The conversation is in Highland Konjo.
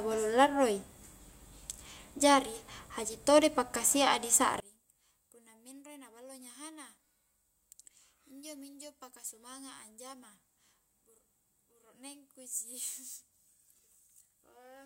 sebelum larroi jari haji todo i pakkasia a disakring punna minroi na ballo nyahana injo mi injo paka sumanga'a anjama buruk-buruknengku ji